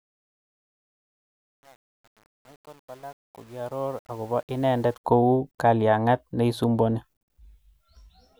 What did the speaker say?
Kure Eden Hazard "muriat" ako Michael Ballack kokiaror akopo ine det kou "kalyangat nesumbuani".